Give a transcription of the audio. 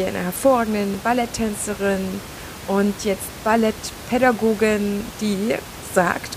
einer hervorragenden Balletttänzerin und jetzt Ballettpädagogin, die sagt,